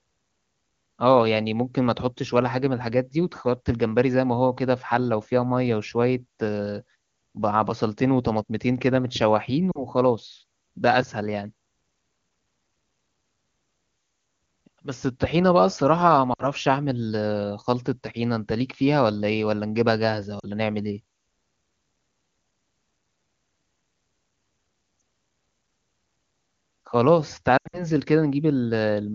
اه يعني ممكن ما تحطش ولا حاجة من الحاجات دي وتحط الجمبري زي ما هو كده في حلة وفيها مية وشوية آه، بقى بصلتين وطماطمتين كده متشوحين وخلاص ده اسهل يعني بس الطحينة بقى الصراحة معرفش أعمل آه، خلطة طحينة أنت ليك فيها ولا إيه ولا نجيبها جاهزة ولا نعمل إيه خلاص تعالى ننزل كده نجيب ال- المقادير